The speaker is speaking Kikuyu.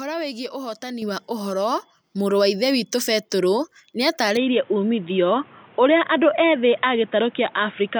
Ũhoro wĩgie ũhotani wa ũhoro mũrawaithe witũ Peter nĩatarĩirie umithio ũrĩa andũ ethĩ agĩtaro kĩa Afrika